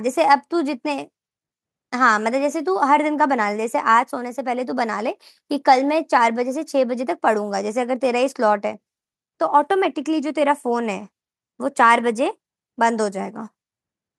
जैसे अब तू जितने हाँ मतलब जैसे तू हर दिन का बना ले जैसे आज सोने से पहले तू बना ले कि कल मैं चार बजे से छह बजे तक पढ़ूंगा जैसे अगर तेरा ये स्लॉट है तो ऑटोमेटिकली जो तेरा फोन है वो चार बजे बंद हो जाएगा